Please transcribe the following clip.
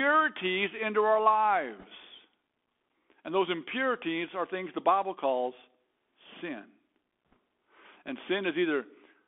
impurities into our lives. And those impurities are things the Bible calls sin. And sin is either